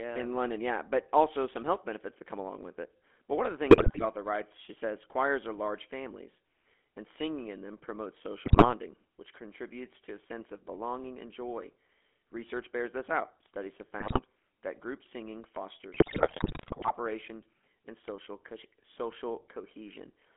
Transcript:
yeah in london yeah but also some health benefits that come along with it but one of the things that the author writes, she says, choirs are large families, and singing in them promotes social bonding, which contributes to a sense of belonging and joy. Research bears this out. Studies have found that group singing fosters trust, cooperation, and social co- social cohesion.